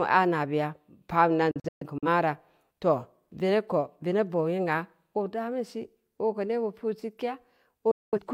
nyana beya, pa’n yan zeugn bu keu mara, too, veneb ko, beneb ba’u nyengna, oo damin si, oo ko veneb oo pi’u sitkeya, oo sitku,